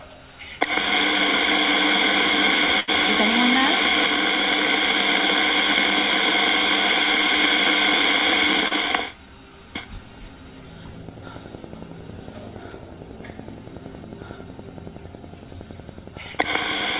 Is anyone there?